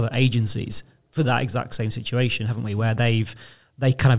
other agencies for that exact same situation, haven't we? Where they've they kind